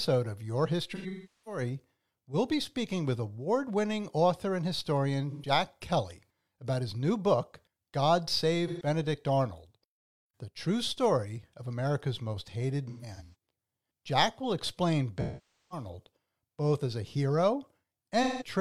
of Your History, Your Story, we'll be speaking with award winning author and historian Jack Kelly about his new book, God Save Benedict Arnold the True Story of America's Most Hated Man. Jack will explain Arnold both as a hero and